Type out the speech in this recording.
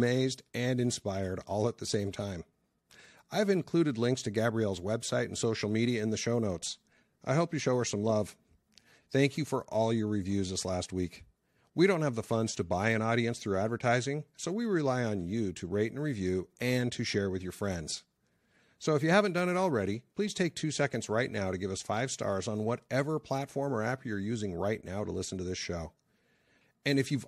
amazed, and inspired all at the same time. I've included links to Gabrielle's website and social media in the show notes. I hope you show her some love. Thank you for all your reviews this last week. We don't have the funds to buy an audience through advertising, so we rely on you to rate and review and to share with your friends. So if you haven't done it already, please take two seconds right now to give us five stars on whatever platform or app you're using right now to listen to this show. And if you've